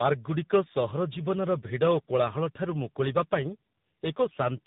ପାର୍କଗୁଡ଼ିକ ସହର ଜୀବନର ଭିଡ଼ ଓ କୋଳାହଳ ଠାରୁ ମୁକୁଳିବା ପାଇଁ ଏକ ଶାନ୍ତ